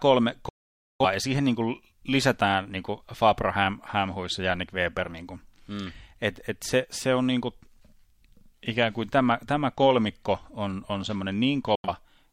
kolme, ja siihen niin kuin lisätään niin kuin Fabra, Ham, Hamhuis ja Jannik Weber. Niin kuin. Mm. Et, et se, se on niin kuin, ikään kuin tämä, tämä kolmikko on, on semmoinen niin kova